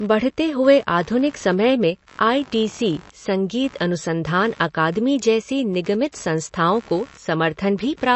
बढ़ते हुए आधुनिक समय में आई टी सी, संगीत अनुसंधान अकादमी जैसी निगमित संस्थाओं को समर्थन भी